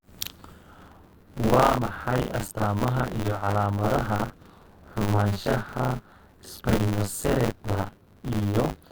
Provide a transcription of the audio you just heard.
Waa maxay astamaha iyo calaamadaha xumaanshaha Spinocerebellar iyo